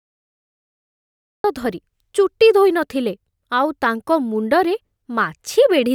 ଜଣକ ଧରି ଚୁଟି ଧୋଇ ନଥିଲେ, ଆଉ ତାଙ୍କ ମୁଣ୍ଡରେ ମାଛି